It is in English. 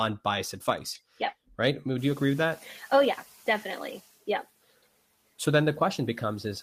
non-biased advice yep right would you agree with that oh yeah definitely yeah so then the question becomes is